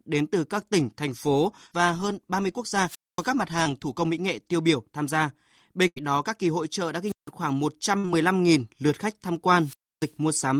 đến từ các tỉnh, thành phố và hơn 30 quốc gia các mặt hàng thủ công mỹ nghệ tiêu biểu tham gia. Bên cạnh đó, các kỳ hội trợ đã ghi khoảng 115.000 lượt khách tham quan, mua sắm,